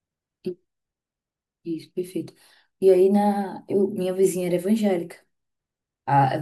isso, perfeito. E aí na, eu, minha vizinha era evangélica. Ah, eu